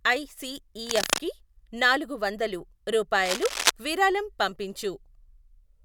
యుఎన్ఐసిఈఎఫ్కి నాలుగు వందలు రూపాయలు విరాళం పంపించు.